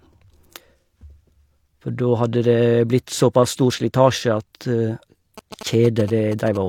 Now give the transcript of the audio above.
For da hadde det blitt såpass stor slitasje at kjedet det dreiv